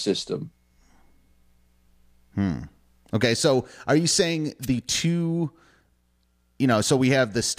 system. Hmm. Okay, so are you saying the two? You know, so we have the